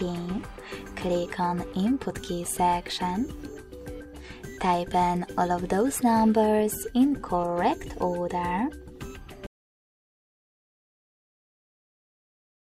key, click on Input Key section. Type in all of those numbers in correct order.